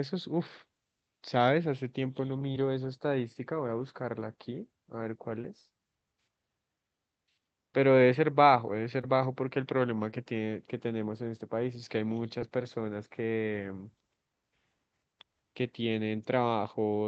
ingresos. Uf, ¿sabes? Hace tiempo no miro esa estadística. Voy a buscarla aquí, a ver cuál es. Pero debe ser bajo, debe ser bajo porque el problema que tiene, que tenemos en este país es que hay muchas personas que, que tienen trabajos,